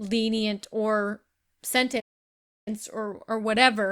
lenient or sentence or or whatever